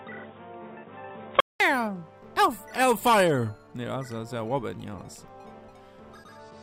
Fire! Elf, Elfire! Ne, das ist ja Robin, ja.